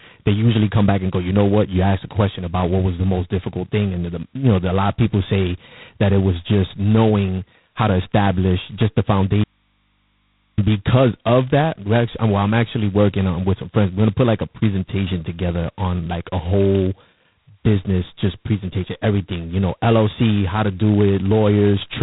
they usually come back and go, you know what? You asked a question about what was the most difficult thing, and the you know, the, a lot of people say that it was just knowing how to establish just the foundations And because of that, we're actually well, I'm actually working on um, with some friends. We're gonna put like a presentation together on like a whole business just presentation everything you know llc how to do it lawyers